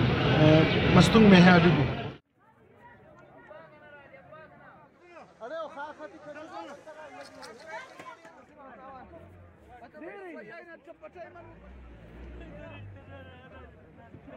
مستنگ میں ہے ابھی بھی Hadi.